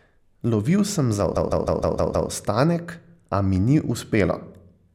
Lovil sem zaostanek, a mi ni uspelo.